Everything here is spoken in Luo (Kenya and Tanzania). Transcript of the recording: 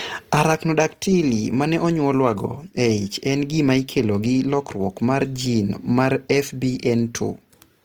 Arachnodactyly ma ne onyuolwago e ich en gima ikelo gi lokruok mar gene mar FBN2.